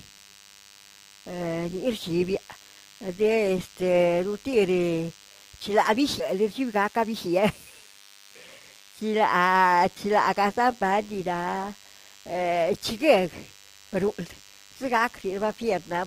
exchibiaꞌa de este rutiri chlaꞌa llibiꞌexkigeꞌe ljikaꞌabigieꞌ chilaꞌa chlaꞌgazaꞌa pachiraꞌa echigueꞌgꞌ roldə zgaklibaꞌa ba fiadnaꞌa